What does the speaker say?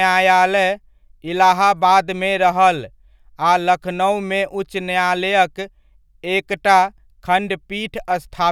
न्यायालय, इलाहाबादमे रहल आ लखनउमे उच्च न्यायालयक एकटा खण्डपीठ